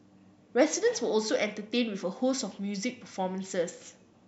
residents were also entertained with a host of music performances